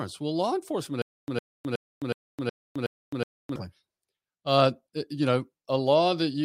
warrants. Well, law enforcement Exactly. Uh, eh, you know, a law that you